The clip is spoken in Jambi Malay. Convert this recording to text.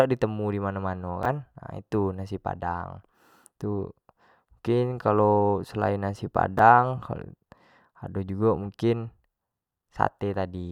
ado dimano-mano kan, nah itu nasi padang, itu mungkin kalo selain nasi padang, ado jugo mungkin sate tadi,